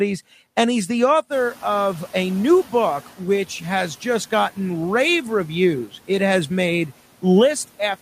And he's the author of a new book, which has just gotten rave reviews. It has made list after